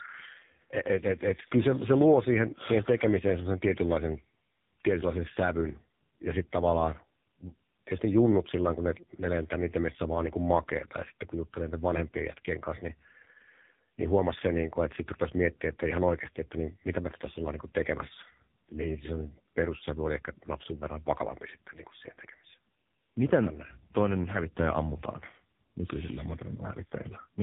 Et, et, et, kyllä se, se luo siihen, siihen tekemiseen semmoisen tietynlaisen, tietynlaisen sävyn ja sitten tavallaan tietysti junnut silloin, kun ne, ne lentää missä niin mielestä vaan niin kuin makeeta. Ja sitten kun juttelin niiden vanhempien jätkien kanssa, niin, niin huomasi se, niin kuin, että sitten rupesi miettimään, että ihan oikeasti, että niin, mitä me tässä ollaan niin kuin tekemässä. Niin se on perussävy oli ehkä napsun verran vakavampi sitten niin kuin siihen tekemiseen. Miten toinen hävittäjä ammutaan nykyisillä modernilla hävittäjillä?